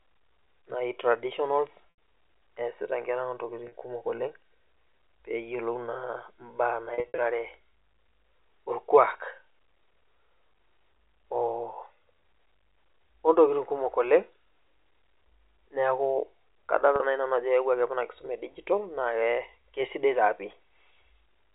easita nkera ntokitin kumok oleng peyiolou na mbaa naipirare orkuak ontokitin kumok oleng neaku ore ena kisuma e e digital na kesidai taa pii.